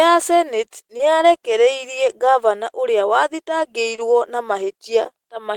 ya seneti nĩ yarekereirie ngavana ũrĩa wathitangĩirwo na mahĩtia ta